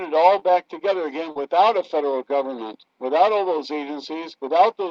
it all back together again without a federal government, without all those agencies, without those